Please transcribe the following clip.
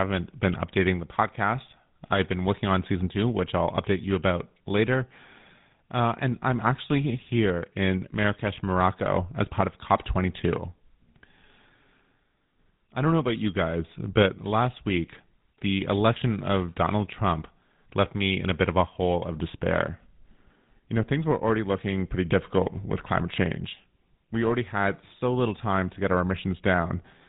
haven't been updating the podcast. I've been working on season two, which I'll update you about later. Uh, and I'm actually here in Marrakesh, Morocco, as part of COP22. I don't know about you guys, but last week, the election of Donald Trump left me in a bit of a hole of despair. You know, things were already looking pretty difficult with climate change. We already had so little time to get our emissions down